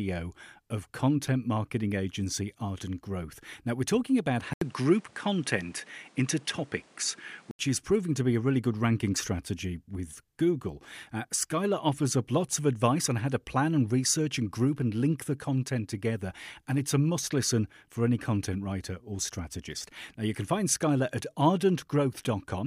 of content marketing agency Ardent Growth. Now, we're talking about how to group content into topics, which is proving to be a really good ranking strategy with Google. Uh, Skyler offers up lots of advice on how to plan and research and group and link the content together, and it's a must listen for any content writer or strategist. Now, you can find Skyler at ardentgrowth.com,